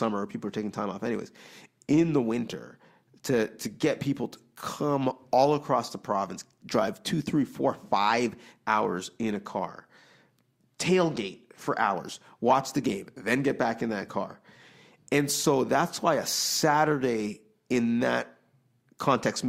summer, people are taking time off anyways. In the winter, to to get people to, come all across the province, drive two, three, four, five hours in a car, tailgate for hours, watch the game, then get back in that car. And so that's why a Saturday in that context